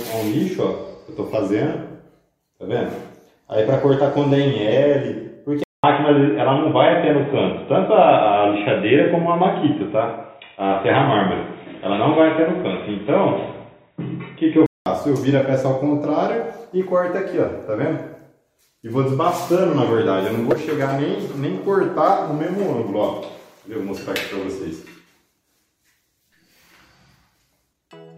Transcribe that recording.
é um lixo, ó, que eu tô fazendo, tá vendo? Aí para cortar com é DNL, porque a máquina, ela não vai até no canto, tanto a, a lixadeira como a maquita, tá? A serra mármore, ela não vai até no canto. Então, o que que eu faço? Eu viro a peça ao contrário e corto aqui, ó, tá vendo? E vou desbastando, na verdade. Eu não vou chegar nem, nem cortar no mesmo ângulo, ó. Deixa eu mostrar aqui para vocês.